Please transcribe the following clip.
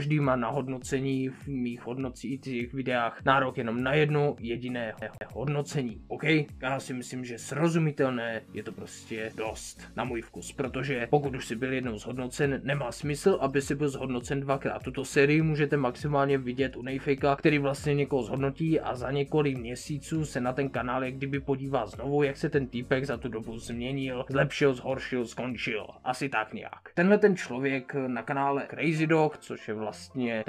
každý má na hodnocení v mých hodnocích videách nárok jenom na jedno jediné hodnocení, ok? Já si myslím, že srozumitelné je to prostě dost na můj vkus, protože pokud už si byl jednou zhodnocen, nemá smysl, aby si byl zhodnocen dvakrát. Tuto sérii můžete maximálně vidět u Nejfejka, který vlastně někoho zhodnotí a za několik měsíců se na ten kanál jak kdyby podívá znovu, jak se ten týpek za tu dobu změnil, zlepšil, zhoršil, skončil. Asi tak nějak. Tenhle ten člověk na kanále Crazy Dog, což je vlastně